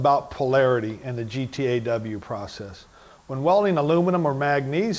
about polarity and the GTAW process. When welding aluminum or magnesium,